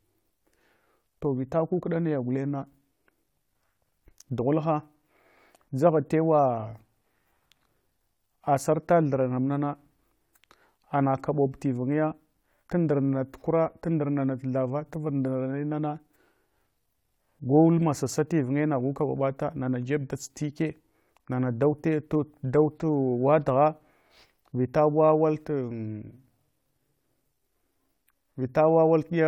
To vita kukda naya gulengna, dugulpha zagha tewa a serta thurana munana, ana kabeb tivingigu, tin ndurnana tu kura tin ndurna nat thava tin ndurnana inana gu masasat. Tivinge nagu kaɓaɓata, nana jeb dats-tike nana daute dau tuwadogha vita wawal vita wawal